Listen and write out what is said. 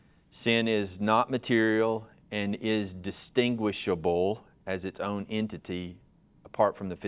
Sin is not material and is distinguishable as its own entity apart from the